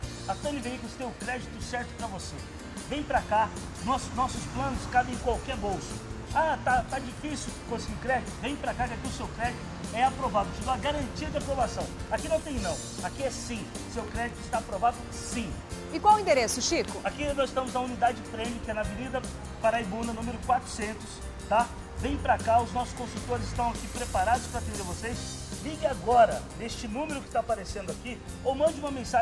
a Tony Veículos tem o crédito certo para você. Vem para cá, nossos, nossos planos cabem em qualquer bolso. Ah, tá, tá difícil conseguir crédito? Vem para cá que aqui o seu crédito é aprovado. Te dou a garantia de aprovação. Aqui não tem não, aqui é sim. Seu crédito está aprovado sim. E qual o endereço, Chico? Aqui nós estamos na unidade prêmio, que é na Avenida Paraibuna, número 400, tá? Vem para cá, os nossos consultores estão aqui preparados para atender vocês. Ligue agora neste número que está aparecendo aqui ou mande uma mensagem